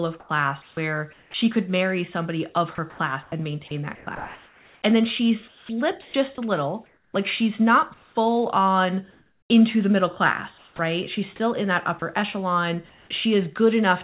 of class where she could marry somebody of her class and maintain that class. And then she's slipped just a little. Like she's not full on into the middle class, right? She's still in that upper echelon. She is good enough